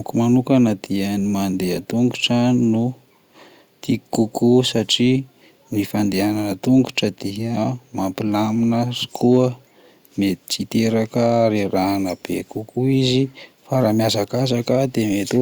amiko manokana dia ny mandeha tongotra no tiako kokoa satria ny fandehanana tongotra dia mampilamina, ary koa mety tsy hiteraka harerahana be kokoa izy, fa raha mihazakazaka de mety ho